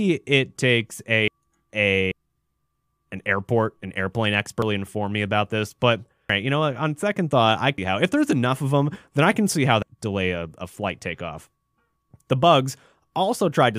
it takes a, a, an airport, an airplane expert properly inform me about this, but right, you know what? On second thought, I can see how if there's enough of them, then I can see how that delay a, a flight takeoff. The bugs also tried to